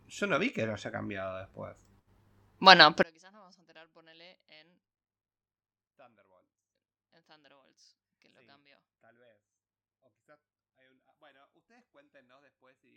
Yo no vi que lo haya cambiado después. Bueno, pero quizás nos vamos a enterar, ponele en. Thunderbolts. En Thunderbolts, que lo cambió. Tal vez. O quizás hay un... Ah, bueno, ustedes cuéntenos después y